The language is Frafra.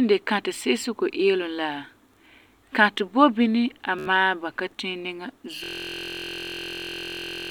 n de kãtɛ si'isegɔ iilum la, kãtɛ boi bini amaa ba ka tiɛ niŋa